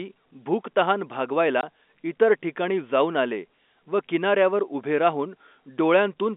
भूकतहान भागवायला इतर ठिकाणी जाऊन आले व किनार्यावर उभे राहून डोळ्यांतून